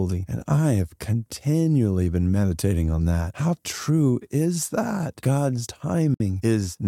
holy. And I have continually been meditating on that. How true is that? God's timing is